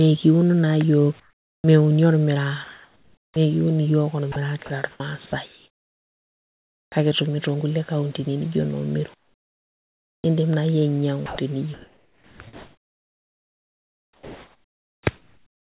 mekiun naa yiok, meuni ormiraa, mekiun iyiok ormiraa kira irmaasai. Kake etumito nkulie kauntini nijo noo Meru, idim nai ainyang'u teniyieu.